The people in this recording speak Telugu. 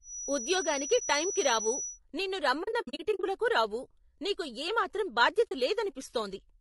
ఉద్యోగానికి టైంకి రావు, నిన్ను రమ్మన్న మీటింగులకు రావు! నీకు ఏమాత్రం బాధ్యత లేదనిపిస్తోంది.